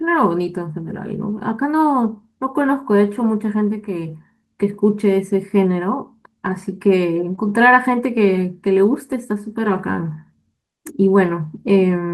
género bonito en general, ¿no? Acá no, no conozco, de hecho, mucha gente que, que escuche ese género. Así que encontrar a gente que, que le guste está súper bacán. Y bueno, em,